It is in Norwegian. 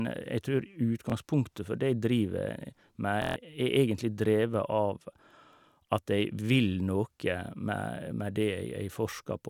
jeg tror utgangspunktet for det jeg driver med, er egentlig drevet av at jeg vil noe med med det jeg jeg forsker